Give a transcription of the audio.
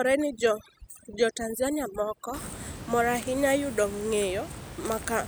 ni jo Tanzania moko mor ahinya yudo ng’eyo